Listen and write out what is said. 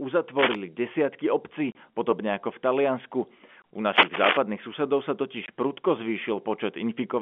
uzatvorili desiatky obcí, podobne ako v Taliansku. U našich západných susedov sa totiž prudko zvýšil počet infikovaných